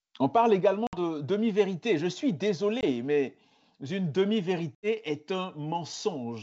On parle également de demi-vérité. Je suis désolé, mais une demi-vérité est un mensonge.